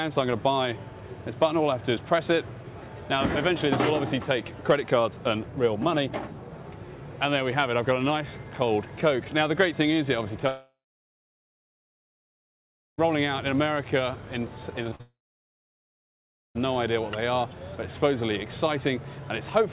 so I'm going to buy this button. All I have to do is press it. Now, eventually, this will obviously take credit cards and real money. And there we have it. I've got a nice cold Coke. Now, the great thing is it obviously tells rolling out in America in, in something no idea what they are, but it's supposedly exciting. And it's hopefully